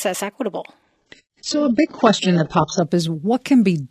access equitable. So, a big question that pops up is what can be